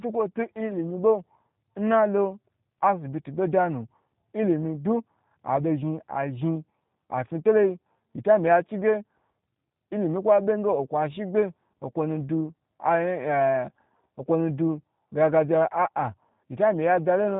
ntukwo to n ilimi bo n nala asibiti abozhin azhin nna afin tolo yi yitami yachi ilimi nkwa beyin kwo nu du gargaje ah ah yitami yada lon